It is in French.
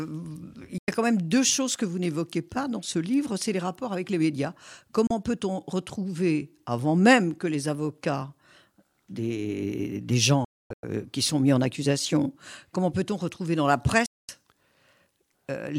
il a quand même deux choses que vous n'évoquez pas dans ce livre, c'est les rapports avec les médias. Comment peut-on retrouver, avant même que les avocats des, gens euh, qui sont mis en accusation, comment peut-on retrouver dans la presse euh, les